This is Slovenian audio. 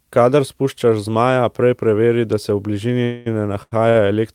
Kadar spuščaš zmaja, prej preveri, da se v bližini ne nahaja